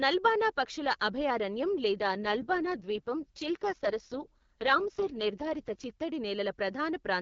నల్బానా పక్షుల అభయారణ్యం లేదా నల్బనా ద్వీపం చిల్కా సరస్సు రామసర్ నిర్ధారిత చిత్తడి నేలల ప్రధాన